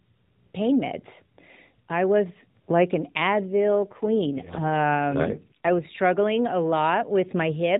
pain meds i was like an advil queen yeah. um, right I was struggling a lot with my hip.